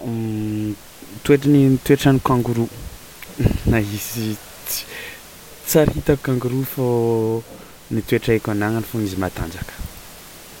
Toetriny- toetran'ny kangoro, na izyy tsy ary hitako kangoro fao ny toetra haiko anagnany faogna izy matanjaka.